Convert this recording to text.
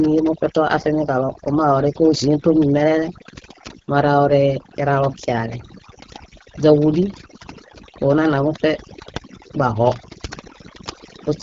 toafiamiġaɭo omawareko káĵiẽko mími melele maroeralo kiale. Źáġudi, onana moṗe bahoo.